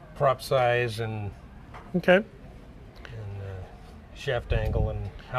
prop size and okay and uh, shaft angle and how